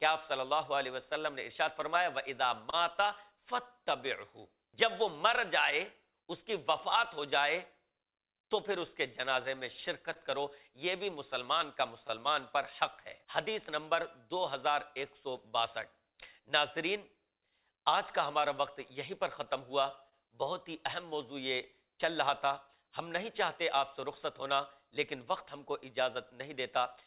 کہ آپ صلی اللہ علیہ وسلم نے ارشاد فرمایا وَإِذَا مَاتَ فَتَّبِعْهُ جب وہ مر جائے اس کی وفات ہو جائے تو پھر اس کے جنازے میں شرکت کرو یہ بھی مسلمان کا مسلمان پر حق ہے حدیث نمبر دو ہزار ایک سو باسٹھ ناظرین آج کا ہمارا وقت یہیں پر ختم ہوا بہت ہی اہم موضوع یہ چل رہا تھا ہم نہیں چاہتے آپ سے رخصت ہونا لیکن وقت ہم کو اجازت نہیں دیتا